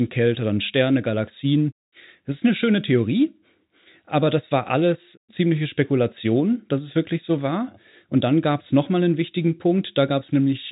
kälter, dann Sterne, Galaxien. Das ist eine schöne Theorie, aber das war alles ziemliche Spekulation, dass es wirklich so war. Und dann gab es nochmal einen wichtigen Punkt. Da gab es nämlich